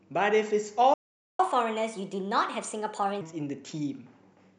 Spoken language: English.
but if it's all foreigners you do not have Singaporeans in the team